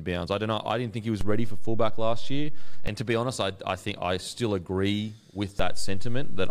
bounds. I don't know. I didn't think he was ready for fullback last year, and to be honest, I, I think I still agree with that sentiment that